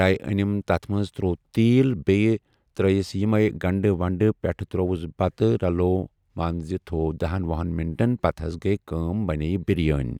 کڈاے أنِم تَتھ منٛز تروٚو تیٖل بیٚیہِ ترٲیِس یِمَے گنٛڈٕ ونٛڈٕ پٮ۪ٹھٕ ترووُس بَتہٕ رَلوو مان ژٕ تھوو دہَن وُہن مِنٛٹن پَتہٕ حض گٔے کٲم بنے یہِ بریٲنی۔